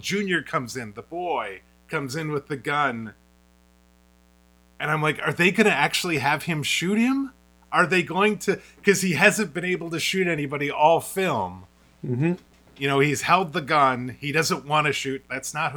junior comes in the boy comes in with the gun and i'm like are they going to actually have him shoot him are they going to because he hasn't been able to shoot anybody all film mm-hmm. you know he's held the gun he doesn't want to shoot that's not